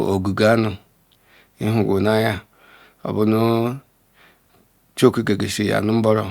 egage anu nye huga anaya oqburu chi okke kesiriqa nu nboru